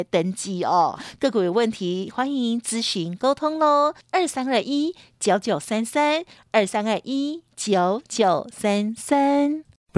登记哦。个股有问题，欢迎咨询沟通喽。二三二一九九三三，二三二一九九三三。